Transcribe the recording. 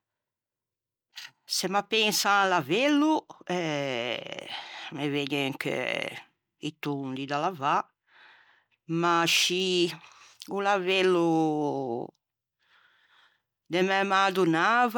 Se m'appenso à un lavello eh me vëgne in cheu i tondi da lavâ ma ascì o lavello de mæ madonnava